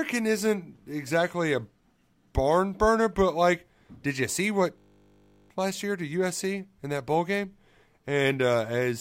American isn't exactly a barn burner, but like did you see what last year to USC in that bowl game? And uh, as